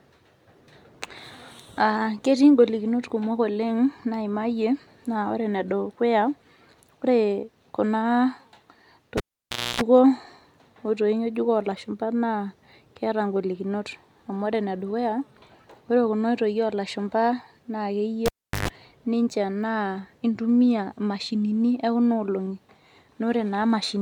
Aaa ketii inkolikinot kumok oleng naimayie aa ore enedukuya kore kuna nge'ejuko inkoitoi ng'ejuko oolashumba naa keeta inkolikinot amu ore enedukuya ore kuna oitoi oolashumba naa keyieu naa intumiya imashinini ekuna olong'i naa ore naa imashinini